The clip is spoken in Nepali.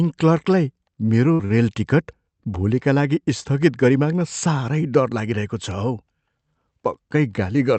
क्लर्कलाई मेरो रेल टिकट भोलिका लागि स्थगित गरिमाग्न साह्रै डर लागिरहेको छ हौ। पक्कै गाली